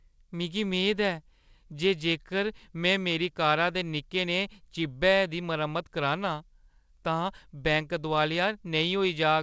मिगी मेद ऐ जे जेकर में मेरी कारा दे निक्के नेहे चिब्बै दी मरम्मत करान्नां तां बैंक दोआलिया नेईं होई जाह्‌ग।